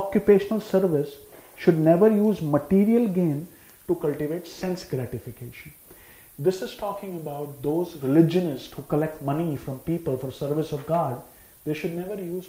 occupational service should never use material gain to cultivate sense gratification. This is talking about those religionists who collect money from people for service of God. They should never use